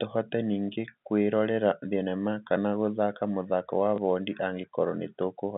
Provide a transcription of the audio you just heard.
tũhote ningĩ kwĩrorera thenema kana gũthaka mũthako wa bondi angĩkorwo nĩ tũkũhota.